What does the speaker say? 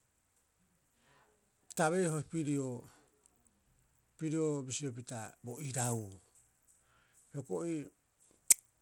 tabeohe pirio pirio bisio pita bo irau. Hioko'i